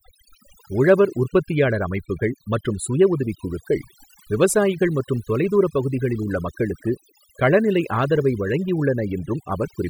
உழவர் உற்பத்தியாளர் அமைப்புகள் மற்றும் சுயஉதவிக் குழுக்கள் விவசாயிகள் மற்றும் தொலைதூரப் பகுதிகளில் உள்ள மக்களுக்கு களநிலை ஆதரவை வழங்கியுள்ளன என்றும் அவர்